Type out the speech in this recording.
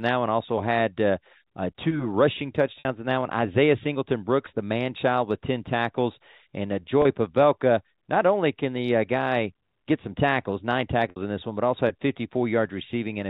that one, also had uh, uh, two rushing touchdowns in that one. Isaiah Singleton Brooks, the man child, with 10 tackles. And uh, Joy Pavelka, not only can the uh, guy get some tackles, nine tackles in this one, but also had 54 yards receiving and